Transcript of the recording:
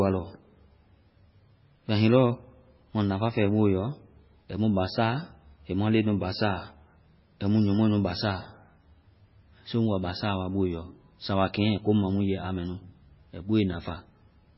wa lɔ. Bɛma hiŋi lɔ mua nafa fɛ noe lɔ, ai mu basa, ai mua leŋnu basa, ai mu nyɔmoɛnu basa. So ŋ wa basa wa boe yɔ. Sawa keŋ ai komu ma mu ye, a mɛ nu. Ai boe nafa.